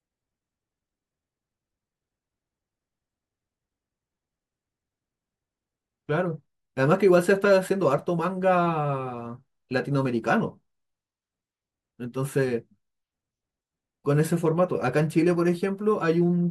Claro. Además que igual se está haciendo harto manga latinoamericano. Entonces, con ese formato. Acá en Chile, por ejemplo, hay un